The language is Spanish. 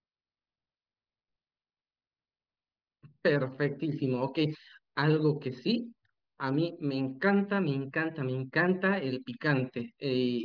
Perfectísimo, ok. Algo que sí. A mí me encanta, me encanta, me encanta el picante. Eh, y,